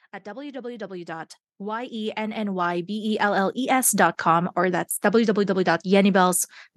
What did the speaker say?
at www Y E N N Y B E L L E S dot com, or that's www.yennybelles.com,